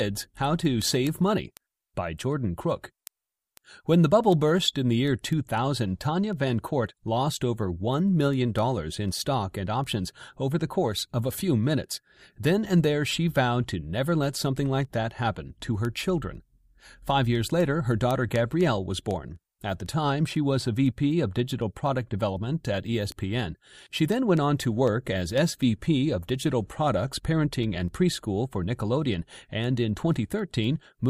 kids how to save money by Jordan Crook. When the bubble burst in the year 2000, Tanya Van Court lost over $1 million in stock and options over the course of a few minutes. Then and there, she vowed to never let something like that happen to her children. Five years later, her daughter Gabrielle was born. At the time, she was a VP of Digital Product Development at ESPN. She then went on to work as SVP of Digital Products, Parenting and Preschool for Nickelodeon, and in 2013